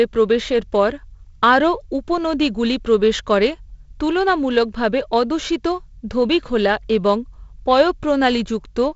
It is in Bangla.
প্রবেশের পর, আরও উপনদীগুলি প্রবেশ করে; তুলনামূলকভাবে অদূষিত ধোবিখোলা এবং পয়ঃপ্রণালী যুক্ত